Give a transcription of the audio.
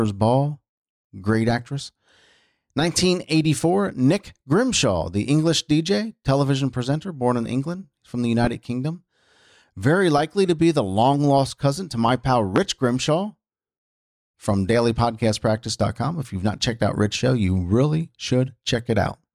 Ball, great actress. 1984, Nick Grimshaw, the English DJ, television presenter, born in England, from the United Kingdom. Very likely to be the long lost cousin to my pal Rich Grimshaw from dailypodcastpractice.com. If you've not checked out Rich Show, you really should check it out.